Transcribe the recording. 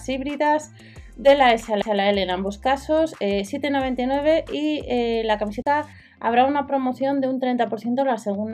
híbridas, de la S a la L en ambos casos, 7,99 eh, y eh, la camiseta técnica habrá una promoción de un 30% la segunda